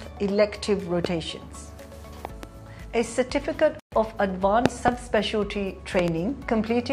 elective rotations a certificate of advanced subspecialty training completed